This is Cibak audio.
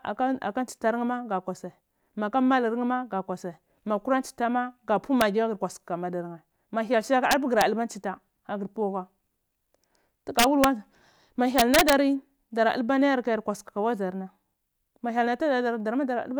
aka nsitar nheh ma ngu tewasai ana malur mheh ma ga tewasai ma kura nsitai ma ga pu magi kagur kwatsai kaka mai ɗarma ma hyel siahur arpai gura ɗulba ainta ka gur pwi akwa tuga wul waza ma hyel nadorr dana ɗilba nayur hayur kwutsar kaka wuzarna